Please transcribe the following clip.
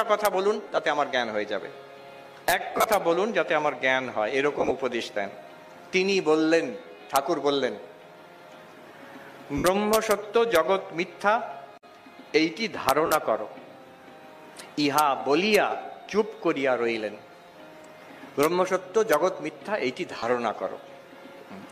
কথা বলুন তাতে আমার জ্ঞান হয়ে যাবে এক কথা বলুন যাতে আমার জ্ঞান হয় এরকম উপদেশ দেন তিনি বললেন ঠাকুর বললেন ব্রহ্মসত্য জগৎ মিথ্যা এইটি ধারণা কর ইহা বলিয়া চুপ করিয়া রইলেন ব্রহ্মসত্য জগৎ মিথ্যা এইটি ধারণা করো